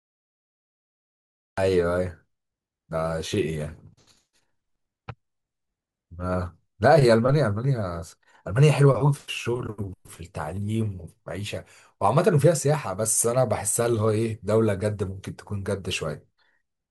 ايوه ايوه ده شيء يعني ما لا هي المانيا المانيا المانيا حلوه قوي في الشغل وفي التعليم وفي المعيشه وعامه وفيها سياحه بس انا بحسها اللي هو ايه دوله جد ممكن تكون جد شويه